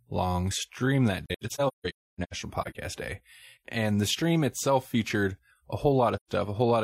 long stream that day to celebrate International Podcast Day. And the stream itself featured a whole lot of stuff, a whole lot